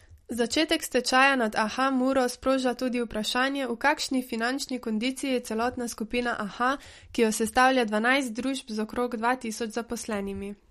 Začetek stečaja nad Aha Muro sproža tudi vprašanje, v kakšni finančni kondiciji je celotna skupina Aha, ki jo sestavlja dvanajst družb z okrog dva tisoč zaposlenimi.